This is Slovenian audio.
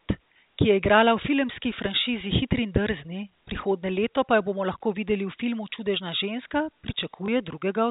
ki je igrala v filmski franšizi Hitri in drzni, prihodnje leto pa jo bomo lahko videli v filmu Čudežna ženska, pričakuje drugega